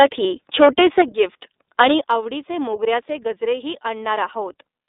छोटेसे गिफ्ट आणि आवडीचे मोगर्याचे गजरेही आणणार आहोत.